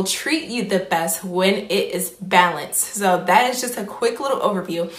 treat you the best when it is balanced. So that is just a quick little overview.